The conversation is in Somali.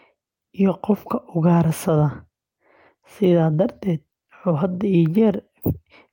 iyo qofka ugaarsada, sidaa darteed wuxuu had iyo jeer